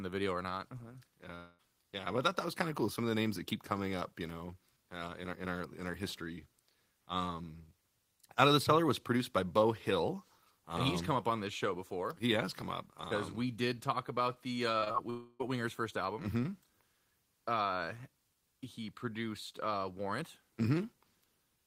the video or not. Uh-huh. Yeah, yeah, but that that was kind of cool. Some of the names that keep coming up, you know, uh, in our in our in our history. Um, out of the Cellar was produced by Beau Hill. Um, and he's um, come up on this show before. He has come up because um, we did talk about the uh, we about Winger's first album. Mm-hmm. Uh, he produced uh, Warrant. Mm-hmm.